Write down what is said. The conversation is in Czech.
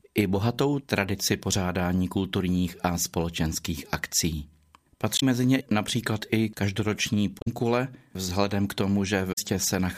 i bohatou tradici pořádání kulturních a společenských akcí. Patří mezi ně například i každoroční Porciunkule, vzhledem k tomu, že ve městě se